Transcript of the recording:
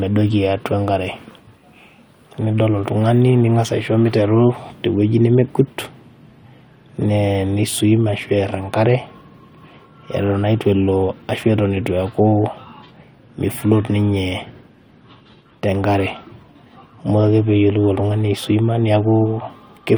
medoki atua enkare nidol oltung'ani ning'as aisho miteru tewueji nemegut nee nei swim ashu err enkare eton naa itu elo ashu eton itu eeku mi float ninye tenkare amu ore ake peyiolou oltung'ani aeswima niaku kei